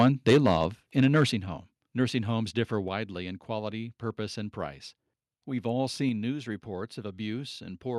they love in a nursing home. Nursing homes differ widely in quality, purpose, and price. We've all seen news reports of abuse and poor